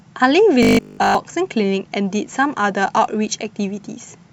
Ali visited a boxing clinic and did some other outreach activities